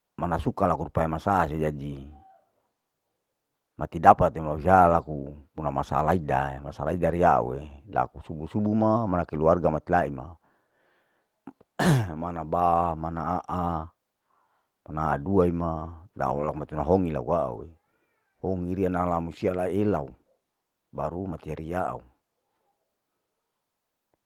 mana suka laku pae masa sujanji, mati dapate ma usa laku una masa idae, masala idda riya awe laku subuh subuh ma mana keluarga mat laeng ma, mana ba mana aa, ma ana dua ima laola mati lahomi mati la homi la wawue, homi riya nala musiala elau, baru mati ariau,